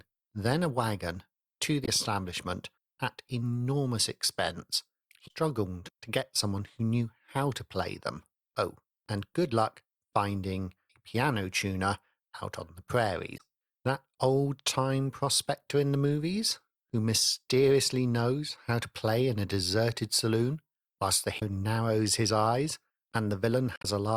then a wagon, to establishment at enormous expense. struggled to get someone who knew how to play them. Oh, and good luck finding a piano tuner out on the prairies. That old time prospector in the movies who mysteriously knows how to play in a deserted saloon whilst the narrows his eyes and the villain has a last